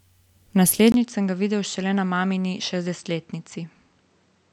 Naslednjič sem ga videl šele na mamini šestdesetletnici.